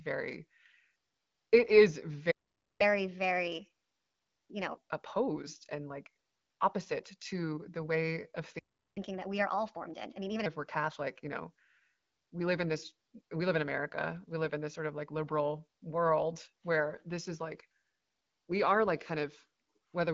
very, it is very, very, you know, opposed and like opposite to the way of thinking that we are all formed in. I mean, even if we're Catholic, you know, we live in this, we live in America, we live in this sort of like liberal world where this is like, we are like kind of whether